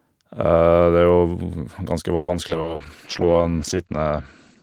Det er jo ganske vanskelig å slå en sittende